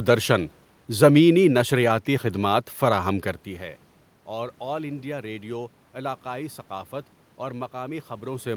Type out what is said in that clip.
دوردرشن، زمینی نشریاتی خدمات فراہم کرتی ہے اور آل انڈیا ریڈیو علاقائی ثقافت اور مقامی خبروں سے